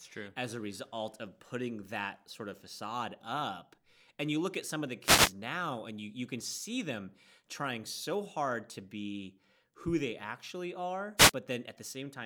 true. as a result of putting that sort of facade up? And you look at some of the kids now and you you can see them trying so hard to be who they actually are, but then at the same time